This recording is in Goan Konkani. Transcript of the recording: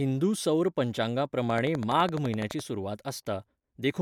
हिंदू सौर पंचांगाप्रमाणें माघ म्हयन्याची सुरवात आसता, देखून